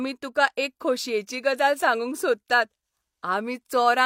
आमी तुका एक खोशयेची गजाल सांगूंक सोदतात, आमी चोरांक